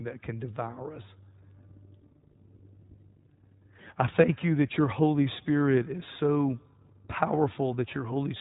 that can devour us. I thank you that your Holy Spirit is so powerful, that your Holy